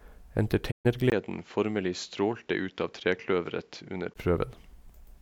Entertainergleden formelig strålte ut av trekløveret under prøven.